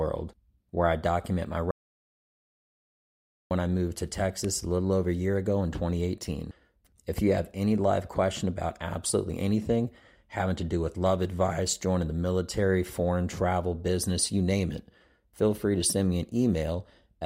World, where I document my rise when I moved to Texas a little over a year ago in 2018. If you have any live question about absolutely anything having to do with love advice, joining the military, foreign travel, business, you name it, feel free to send me an email